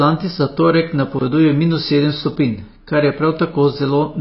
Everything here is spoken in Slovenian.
Atlanti za torek napovedujejo minus sedem stopinj, kar je prav tako zelo